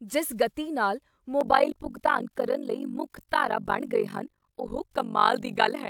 ਜਿਸ ਗਤੀ ਨਾਲ ਮੋਬਾਈਲ ਭੁਗਤਾਨ ਕਰਨ ਲਈ ਮੁੱਖ ਧਾਰਾ ਬਣ ਗਏ ਹਨ ਉਹ ਕਮਾਲ ਦੀ ਗੱਲ ਹੈ।